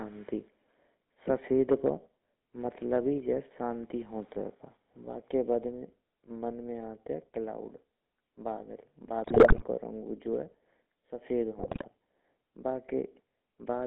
शांति। सफेद को मतलब ही ज है, शांति होतुये। बाकें बद मन में आते क्लाउड बादल बदलानो को रंगयू जो है सफेद होतुये। बाकें बद